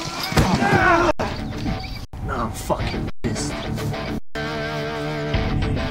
Now I'm fucking pissed.